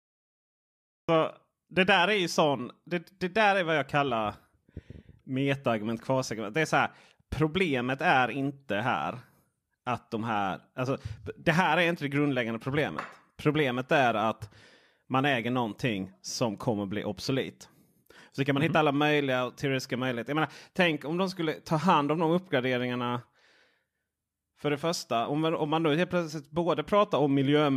Alltså, det där är ju sån, det, det där är vad jag kallar metaargument, kvasargument. Det är så här. Problemet är inte här att de här... Alltså, det här är inte det grundläggande problemet. Problemet är att man äger någonting som kommer bli obsolit. Så kan man mm. hitta mhm. alla möjliga teoretiska möjligheter. Jag menar, tänk om de skulle ta hand om de uppgraderingarna. För det första, om man, om man nu helt plötsligt både pratar om miljömässigt